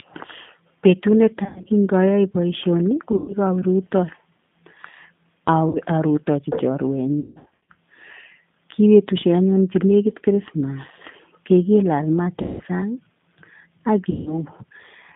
Betut netai kinkayoe boisioni, ko kikawe rutoi. Awe arutochi chorwenyu. Ki betushek anyun chenekit christmas kikilal mat sang ak